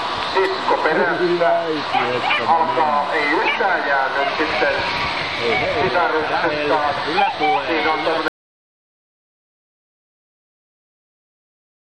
Mikko perässä, alkaa, ei yhtään jäänyt sitten sisarustuttaa. Siinä on tuommoinen korottaa.